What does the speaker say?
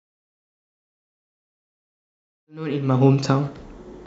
Roasted Crispy SPRING Chicken IS Well known in My Hometown